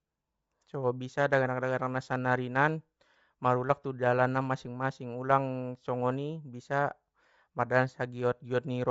so bisa daganak daganak sannarinan marulak tu dalanna masing masing, ulang songoni bisa, mardalan sagiot giot ni